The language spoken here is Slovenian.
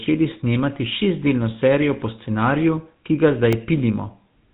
začeli snemati šestdelno serijo po scenariju, ki ga zdaj pilimo.